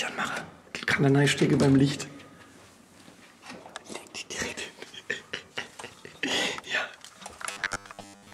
anmachen. Kann der Neistecke beim Licht.